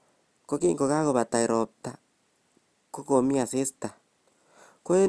kogingogabota ropta kogomii asisita, ko en